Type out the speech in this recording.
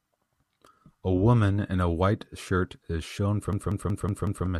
A woman in a white shirt is shown from